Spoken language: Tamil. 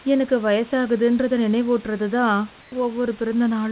எனக்கு வயசாகுதுன்றதை நினைவூட்டுறதுதான் ஒவ்வொரு பிறந்தநாளும்.